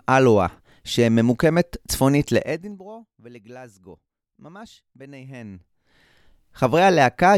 אלואה, שממוקמת צפונית לאדינברו ולגלזגו, ממש ביניהן. חברי הלהקה,